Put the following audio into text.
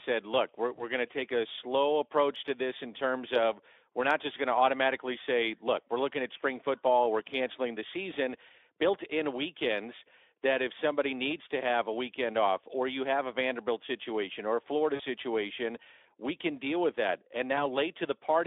said, look, we're, we're going to take a slow approach to this in terms of we're not just going to automatically say, look, we're looking at spring football, we're canceling the season, built in weekends. That if somebody needs to have a weekend off, or you have a Vanderbilt situation or a Florida situation, we can deal with that. And now, late to the party,